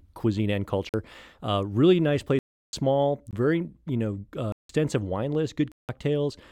cuisine and culture. Uh, really nice place, small, very you know uh, extensive wine list, good cocktails.